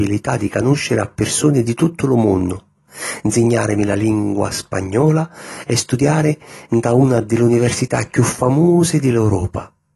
di canùsciri a pirsuni di tuttu lu munnu, nsignàrimi la lingua spagnola e studiari nta una di l'università chiù famusi di l’Europa.